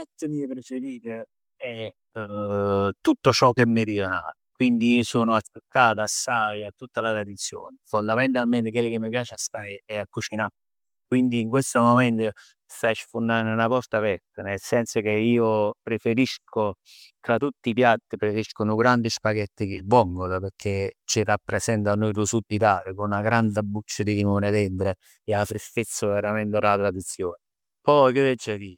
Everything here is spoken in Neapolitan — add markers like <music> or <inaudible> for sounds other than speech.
piatt meje preferito è <hesitation> tutto ciò che è meridionale, quindi sono azzeccato assaje 'a tutta la tradizione. Fondamentalmente chell ch' m' piace assaje è è 'a cucinà, quindi in questo momento staje sfunnann 'na porta apert. Nel senso che io preferisco, cà tutt 'e piatt, preferisco nu grand spavett cu 'e vongole pecchè ci rappresenta a noi dò Sud Italia, cu 'na grande buccia di limone dentro è 'a freschezza verament dà tradizion. Poj che t'aggia dì?